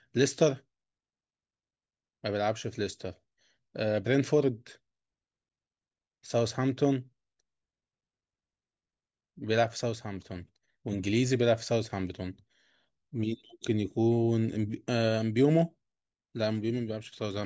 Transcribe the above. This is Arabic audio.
ليستر ما بيلعبش في ليستر آه برينفورد ساوثهامبتون بيلعب في ساوثهامبتون وانجليزي بيلعب في ساوثهامبتون مين ممكن يكون إمب- آه، امبيومو لا امبيومو ما بيلعبش في ساوثهامبتون